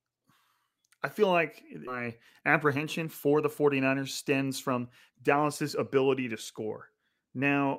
I feel like eh, my apprehension for the 49ers stems from Dallas's ability to score. Now,